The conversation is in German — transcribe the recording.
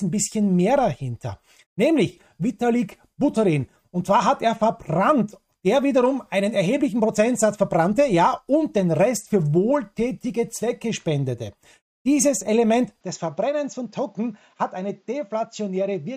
ein bisschen mehr dahinter. Nämlich Vitalik Buterin. Und zwar hat er verbrannt der wiederum einen erheblichen Prozentsatz verbrannte, ja, und den Rest für wohltätige Zwecke spendete. Dieses Element des Verbrennens von Token hat eine deflationäre